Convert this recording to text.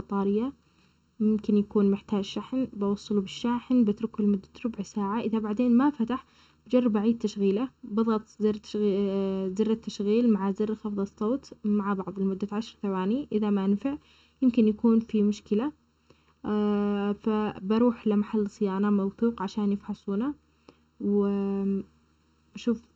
البطارية. ممكن يكون محتاج شحن. بوصله بالشاحن، بتركه لمدة ربع ساعة. إذا بعدين ما فتح، بجرب أعيد تشغيله. بضغط زر التش-التشغيل مع زر خفض الصوت مع بعض لمدة عشر ثواني. إذا ما نفع، يمكن يكون فيه مشكلة. فبروح لمحل صيانة موثوق عشان يفحصونا. وبشوف